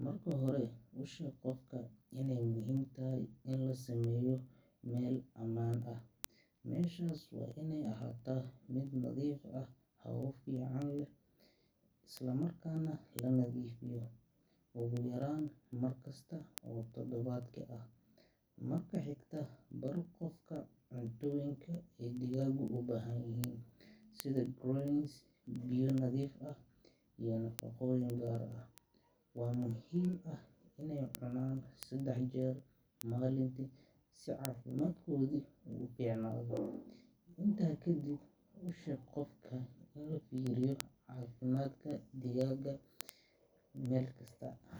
Marka hore, u sheeg qofka iney muhiim tahay in la sameeyo meel ammaan ah oo digaaggu ku noolaadaan, sida chicken coop, taasoo ka ilaalinaysa cimilada xun iyo ugaadha. Meeshaas waa iney ahaataa mid nadiif ah, hawo fiican leh, isla markaana la nadiifiyo ugu yaraan mar kasta oo toddobaadkii ah. Marka xigta, bar qofka cuntooyinka ay digaaggu u baahan yihiin, sida grains, biyo nadiif ah, iyo nafaqooyin gaar ah. Waxaa muhiim ah iney cunaan saddex jeer maalintii si caafimaadkoodu u fiicnaado. Intaa kadib, u sheeg qofka in la fiiriyo caafimaadka digaagga maalin kasta –